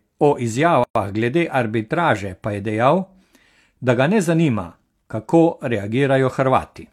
o izjavah glede arbitraže pa je dejal, da ga ne zanima, kako reagirajo Hrvati.